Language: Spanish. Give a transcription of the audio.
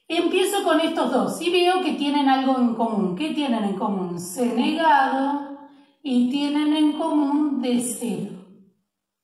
Empiezo con estos dos y veo que tienen algo en común. ¿Qué tienen en común? C negado y tienen en común D cero.